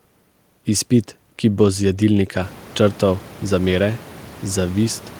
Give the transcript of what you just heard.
Izpit, ki bo z jedilnika črtal zamere, zavist